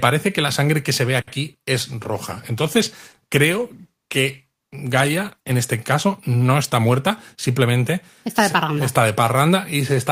parece que la sangre que se ve aquí es roja. Entonces, creo que Gaia, en este caso, no está muerta, simplemente está de parranda. Está de parranda y se está